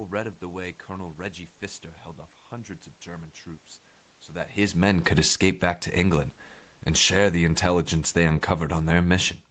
read of the way Colonel Reggie Pfister held off hundreds of German troops so that his men could escape back to England and share the intelligence they uncovered on their mission.